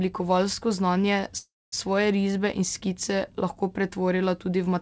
oblikovalsko znanje, svoje risbe in skice lahko pretvorila tudi v